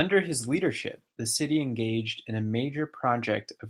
Under his leadership, the city engaged in a major project of